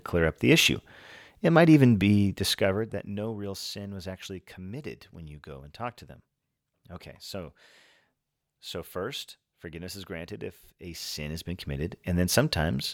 clear up the issue. It might even be discovered that no real sin was actually committed when you go and talk to them. Okay, so so first, forgiveness is granted if a sin has been committed, and then sometimes